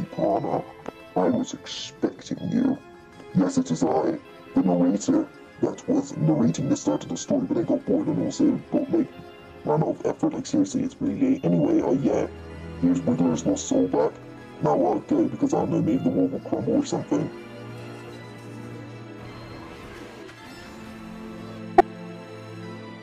Prana. I was expecting you. Yes, it is I, the narrator, that was narrating the start of the story, but I got bored and also got like run out of effort. Like seriously, it's really... late. Anyway, uh, yeah, here's Wiggler's lost soul back. Now I'll go because I don't know, maybe the world will crumble or something.